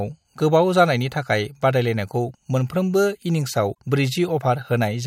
गोबाव जानायनि थाखाय बादायलायनायखौ मोनफ्रोमबो इनिंसआव 40 अभार होनाय